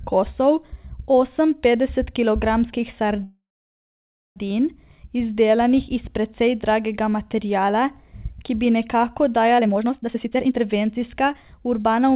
kosov, osem petdesetkilogramskih sardin, izdelanih iz precej dragega materiala, ki bi nekako dajale možnost, da se sicer intervencijska, urbana